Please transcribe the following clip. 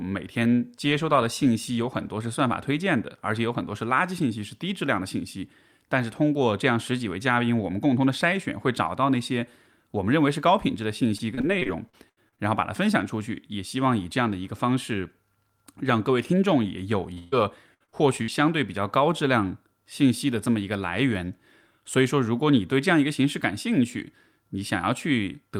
们每天接收到的信息有很多是算法推荐的，而且有很多是垃圾信息，是低质量的信息。但是通过这样十几位嘉宾，我们共同的筛选，会找到那些我们认为是高品质的信息跟内容，然后把它分享出去。也希望以这样的一个方式，让各位听众也有一个。获取相对比较高质量信息的这么一个来源，所以说，如果你对这样一个形式感兴趣，你想要去